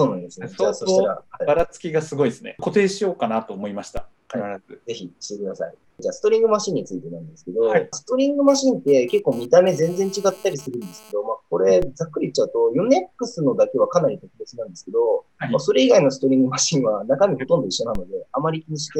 うなんですね。そ相当ばらつきがすごいですね。固定しようかなと思いました。必ず。はい、ぜひしてください。じゃあ、ストリングマシンについてなんですけど、はい、ストリングマシンって結構見た目全然違ったりするんですけど、まあ、これ、ざっくり言っちゃうと、ヨネックスのだけはかなり特別なんですけど、はい、まあ、それ以外のストリングマシンは中身ほとんど一緒なので、あまり気にし